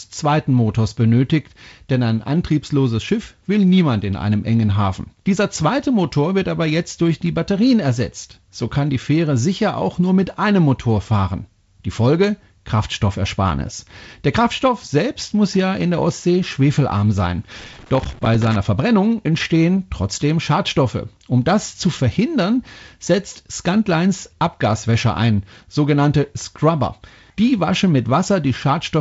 zweiten Motors benötigt, denn ein antriebsloses Schiff will niemand in einem engen Hafen. Dieser zweite Motor wird aber jetzt durch die Batterien ersetzt. So kann die Fähre sicher auch nur mit einem Motor fahren. Die Folge? Kraftstoffersparnis. Der Kraftstoff selbst muss ja in der Ostsee schwefelarm sein. Doch bei seiner Verbrennung entstehen trotzdem Schadstoffe. Um das zu verhindern, setzt Scantlines Abgaswäscher ein, sogenannte Scrubber. Die waschen mit Wasser die Schadstoffe